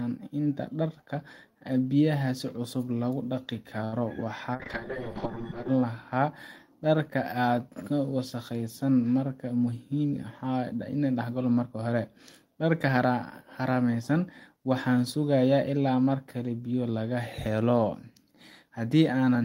inta dhar ah ee biyahaas cusub lagu dhaqi karo, waxaana kala hormarin lahaa dharka aadka u wasakhaysan ama muhiimka ah in la dhaxlayo marka hore. Dharka harayna waxaan sugayaa ilaa markale biyo laga helo. Haddii aanan